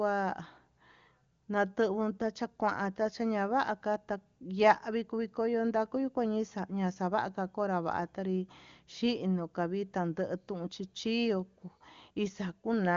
kuá natuvu nachakuan tachuña'a navata yaí kuu viko yundaku kunixañi, ñaxavata konra vatanrí chindo kavita yuun chunxi chiu ixakunayu